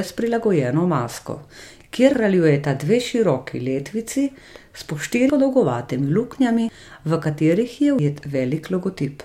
s prilagojeno masko, kjer kraljujeta dve široki letvici s po štirimi podolgovatimi luknjami, v katerih je ujet velik logotip.